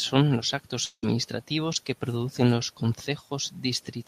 son los actos administrativos que producen los concejos